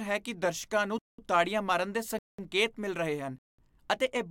ਹੈ ਕਿ ਦਰਸ਼ਕਾਂ ਨੂੰ ਤਾੜੀਆਂ ਮਾਰਨ ਦੇ ਸੰਕੇਤ ਮਿਲ ਰਹੇ ਹਨ ਅਤੇ ਇਹ